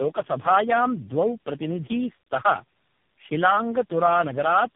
लोकसभायां द्वौ प्रतिनिधी स्तः, शिलाङ्गतुरानगरात्